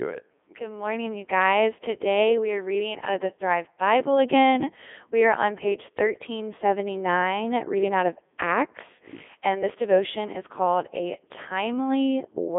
it. Good morning, you guys. Today we are reading out of the Thrive Bible again. We are on page 1379, reading out of Acts. And this devotion is called A Timely